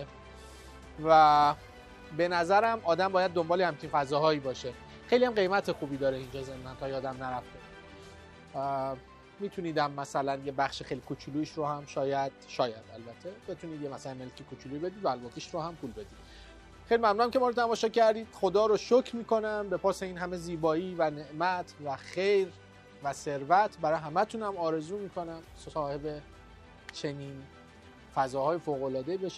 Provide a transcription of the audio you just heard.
و به نظرم آدم باید دنبال همچین فضاهایی باشه خیلی هم قیمت خوبی داره اینجا زندان تا یادم نرفته میتونیدم مثلا یه بخش خیلی کوچولویش رو هم شاید شاید البته بتونید یه مثلا ملکی کوچولی بدید و الباکیش رو هم پول بدید خیلی ممنونم که ما رو تماشا کردید خدا رو شکر میکنم به پاس این همه زیبایی و نعمت و خیر و ثروت برای همتونم آرزو میکنم صاحب چنین فضاهای العاده بشین